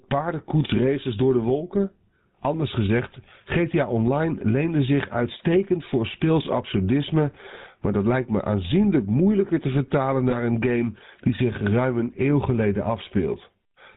paardenkoetsraces door de wolken? Anders gezegd, GTA Online leende zich uitstekend voor speels absurdisme, maar dat lijkt me aanzienlijk moeilijker te vertalen naar een game die zich ruim een eeuw geleden afspeelt.